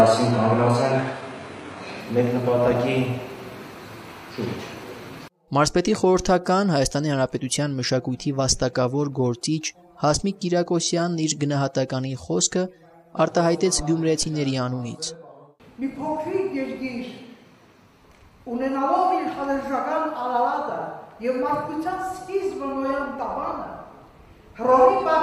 միասին կանգնացանք մեկ նպատակի շուրջ։ Մարսպետի խորհրդական Հայաստանի Հանրապետության մշակույթի վաստակավոր գործիչ Հասմիկ Կիրակոսյանն իր գնահատականի խոսքը արտահայտեց գյումրեցիների անունից։ Մի փոքրիկ երկիր ունենալով իր հանդերժական արարատը եւ մարդկության սկիզբը նոյան տաբանը, հռովի